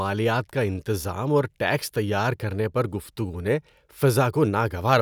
مالیات کا انتظام اور ٹیکس تیار کرنے پر گفتگو نے فضا کو ناگوار